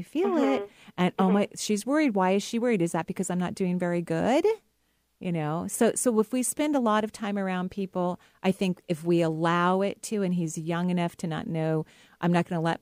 feel mm-hmm. it. And oh mm-hmm. oh my, she's worried. Why is she worried? Is that because I'm not doing very good? You know, so so if we spend a lot of time around people, I think if we allow it to, and he's young enough to not know, I'm not going to let